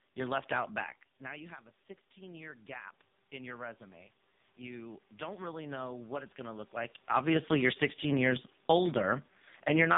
you're left out back. Now you have a 16 year gap in your resume. You don't really know what it's going to look like. Obviously, you're 16 years older and you're not